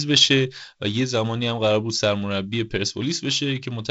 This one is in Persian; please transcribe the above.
بشه و یه زمانی هم قرار بود سرمربی پرسپولیس بشه که